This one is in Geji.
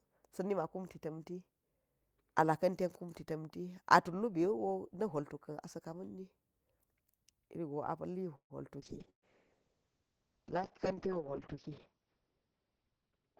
sa̱ ni ma kumti tamti a la̱ka̱n ta kumti tamti a tull lubi wugo na̱ whol tuk ka̱n a sa̱n kamani, ilgo a tuli whol tuki laka̱n ten whol tuki